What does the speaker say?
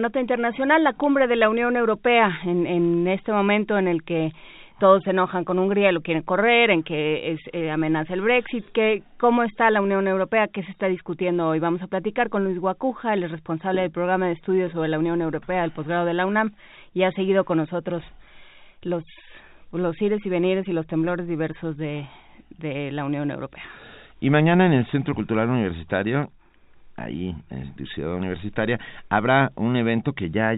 nota internacional, la cumbre de la Unión Europea, en, este momento en el que todos se enojan con Hungría, lo quieren correr, en que es, eh, amenaza el Brexit, que, ¿cómo está la Unión Europea? ¿Qué se está discutiendo hoy? Vamos a platicar con Luis Guacuja, el responsable del programa de estudios sobre la Unión Europea, el posgrado de la UNAM, y ha seguido con nosotros los, los ires y venires y los temblores diversos de, de la Unión Europea. Y mañana en el Centro Cultural Universitario ahí en Ciudad Universitaria, habrá un evento que ya ha